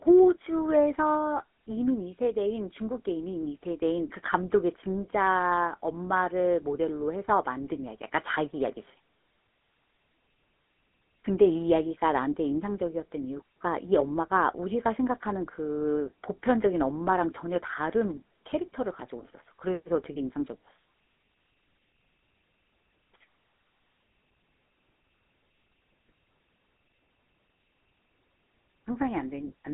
호주에서 이민 2세대인, 중국계 이민 2세대인 그 감독의 진짜 엄마를 모델로 해서 만든 이야기야. 그러니까 자기 이야기지. 근데 이 이야기가 나한테 인상적이었던 이유가 이 엄마가 우리가 생각하는 그 보편적인 엄마랑 전혀 다른 캐릭터를 가지고 있었어. 그래서 되게 인상적이었어. 상상이 안 되, 안